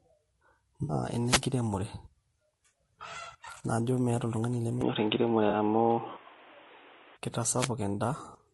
naa enenkiremore. Najo meeta oltung'ani lemenyor enkiremore amuu keitasapuk en'daa,